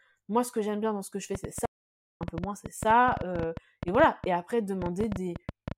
moi ce que j'aime bien dans ce que je fais c'est ça, un peu moins c'est ça, euh, et voilà. Et après demander des